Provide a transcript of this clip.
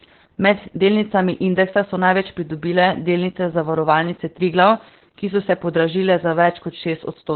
Med delnicami indeksa so največ pridobile delnice Zavarovalnice Triglav, ki so se podražile za več kot šest